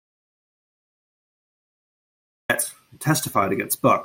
DeJarnette testified against Buck